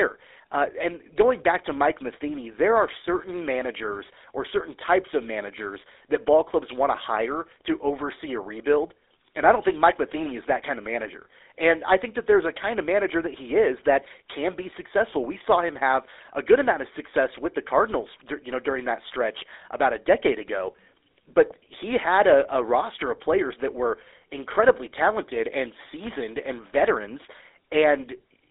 there. Uh, and going back to Mike Matheny, there are certain managers or certain types of managers that ball clubs want to hire to oversee a rebuild and I don't think Mike Matheny is that kind of manager. And I think that there's a kind of manager that he is that can be successful. We saw him have a good amount of success with the Cardinals, you know, during that stretch about a decade ago. But he had a, a roster of players that were incredibly talented and seasoned and veterans. And